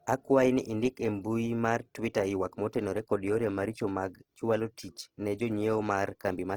akwayi ni indik e mbui mar twita ywak motenore kod yore maricho mag chwalo tich ne jonyiewo mar kambi